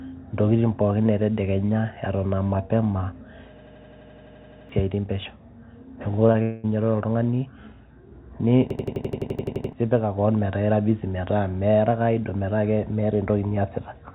intokitin pookin etedekenya eton aa mapema isiaitin pesho, ore ake teninyiototo oltung'ani ira busy metaa iata eniasita.